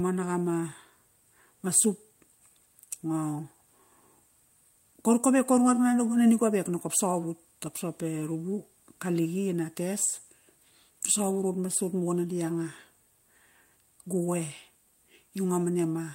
monak ama ma soup. Ngo, koir kovek, koir ngo rakna nani govek nokop soqop ut. Kop soqop e Rubu kaliqi yi na tes. Soqov ut utmas ut muqunan di yanga gu qoe i ngua man i ama